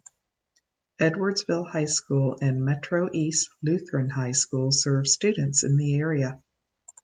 Edwardsville High School and Metro-East Lutheran High School serve students in the area.